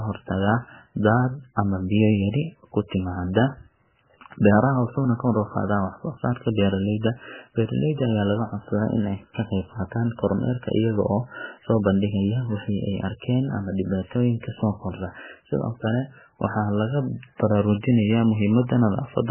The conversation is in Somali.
hortagaa daadad ama biyo yari ku timaadda beeraha, wuxuuna kor u qaadaa wax-soo-saarka beeraleyda. Beeraleyda ayaa laga codsadaa inay ka qayb qaataan kormeerka iyaga oo soo bandhigaya wixii ay arkeen ama dhibaatooyinka soo kordha. Sidoo kale, waxaa lagu baraarujinayaa muhiimadda nadaafadda